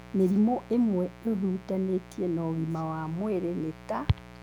Mĩrimũ ĩmwe ĩhutanĩtie na ũgima wa mwĩrĩ nĩ ta: